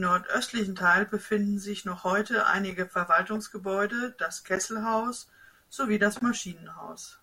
nordöstlichen Teil befinden sich noch heute einige Verwaltungsgebäude, das Kesselhaus, sowie das Maschinenhaus.